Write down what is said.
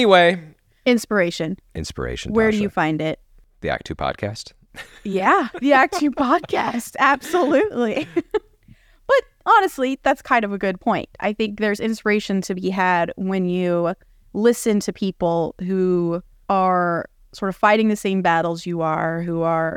anyway, inspiration. Inspiration. Where Tasha. do you find it? The Act Two podcast. Yeah, the Act Two podcast. Absolutely. but honestly, that's kind of a good point. I think there's inspiration to be had when you listen to people who are sort of fighting the same battles you are, who are